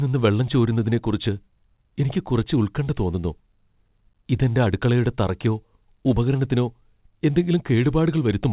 നിന്ന് വെള്ളം ചോരുന്നതിനെക്കുറിച്ച് എനിക്ക് കുറച്ച് ഉൽകണ്ഠ തോന്നുന്നു ഇത് എന്റെ അടുക്കളയുടെ തറയ്ക്കോ ഉപകരണത്തിനോ എന്തെങ്കിലും കേടുപാടുകൾ വരുത്തുമോ?